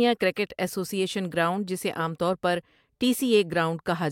cricket association ground جسے عام طور پر ٹی سی اے گراؤنڈ کہا